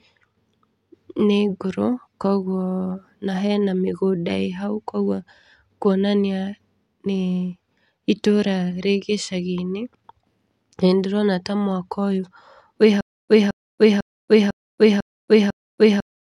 nĩ ngũrũ koguo na hena mĩgũnda ĩhau. Koguo nĩ kuonania nĩ itũra rĩ gĩcagi-inĩ na nĩ ndĩrona ta mwako ũyũ wĩ